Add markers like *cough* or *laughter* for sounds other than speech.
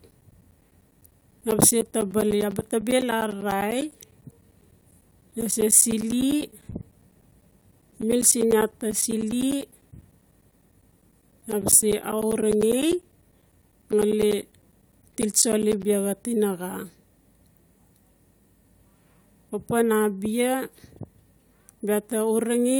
iaa *noise* a se tabali iaa vba tabel ararai ia se sili *noise* mil siin iaa ta sili iaa bse aruangei ngali til tsoli biaxa tinaxa papan abia bia ta urange